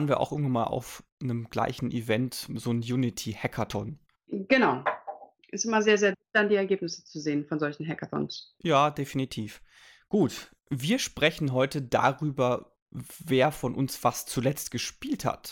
wir auch irgendwann mal auf einem gleichen Event, so ein Unity-Hackathon. Genau. Ist immer sehr, sehr dann die Ergebnisse zu sehen von solchen Hackathons. Ja, definitiv. Gut, wir sprechen heute darüber, wer von uns was zuletzt gespielt hat.